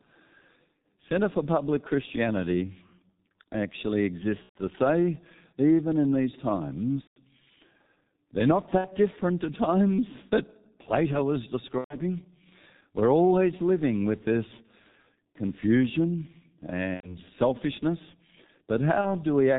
Centre for Public Christianity actually exists to say, even in these times, they're not that different to times that Plato was describing. We're always living with this confusion and selfishness, but how do we